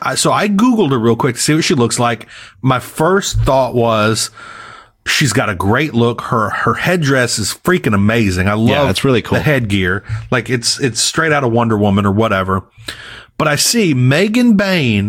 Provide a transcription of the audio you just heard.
I, so I Googled her real quick to see what she looks like. My first thought was she's got a great look. Her her headdress is freaking amazing. I love yeah, it's really cool. the headgear. Like it's it's straight out of Wonder Woman or whatever. But I see Megan Bayne